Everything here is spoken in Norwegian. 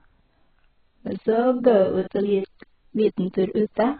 Og så gå ut en litl liten tur ute.